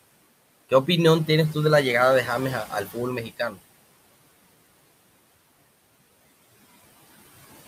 ¿Qué opinión tienes tú de la llegada de James a- al fútbol mexicano?